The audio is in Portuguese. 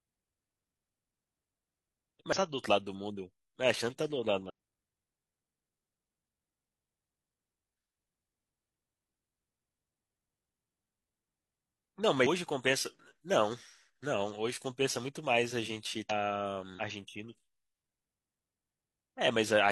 Mas tá do outro lado do mundo. É, A China tá do outro lado, Não, mas hoje compensa. Não, não. Hoje compensa muito mais a gente ah, argentinos. É, mas a,